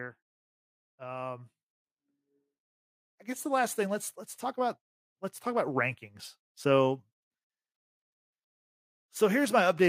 there. Um, I guess the last thing let's let's talk about let's talk about rankings. So so here's my updated